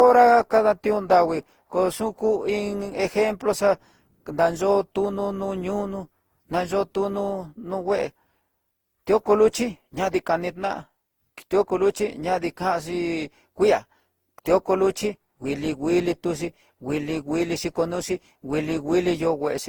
hora kadantió ndangui, ko xuku iin ejemplo xa'á ayo'ó tuño noo nunu, nayo tuño no ngué yo koluxhi dani ñadikaniná ti'ó koluxhi ña dii kanxi kuiá tió koluxhi nguili nguili xhikoxi, nguili nguili yo'ó nguexi